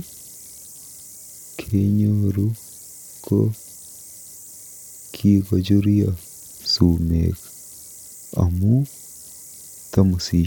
ko kenyoru kikochuryo sumek amu tamusisiek.